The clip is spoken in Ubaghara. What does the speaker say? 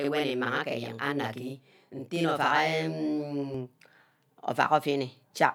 wor nni marge ke eyen ana gaer ntene ovack enh ibonmi